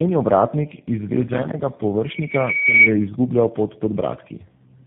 ovratnik izvezenega površnika se mu je izgubljal pod podbradki.